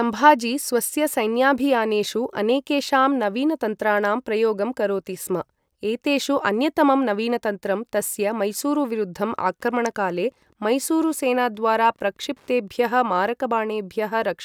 सम्भाजी स्वस्य सैन्याभियानेषु अनेकेषां नवीनतन्त्राणां प्रयोगं करोति स्म, एतेषु अन्यतमं नवीनतन्त्रं तस्य मैसूरुविरुद्धम् आक्रमणकाले मैसूरुसेनाद्वारा प्रक्षिप्तेभ्यः मारकबाणेभ्यः